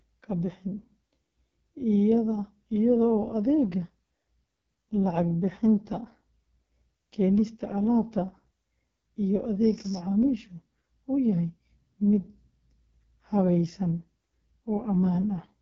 ka bixin, iyadoo adeegga lacag bixinta, keenista alaabta, iyo adeegga macaamiisha uu yahay mid habaysan oo ammaan ah,